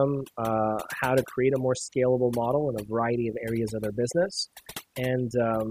them uh, how to create a more scalable model in a variety of areas of their business and um,